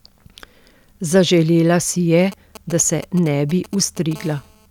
Zaželela si je, da se ne bi ostrigla.